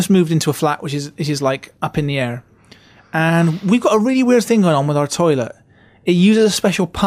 just moved into a flat which is which is like up in the air, and we've got a really weird thing going on with our toilet. It uses a special